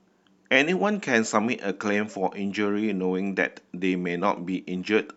anyone can submit a claim for injury knowing that they may not be injured